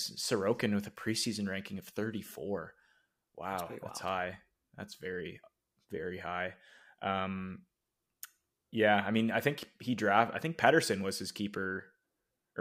Sorokin with a preseason ranking of 34. Wow, that's, that's high. That's very, very high. Um, yeah, I mean, I think he draft. I think Patterson was his keeper, or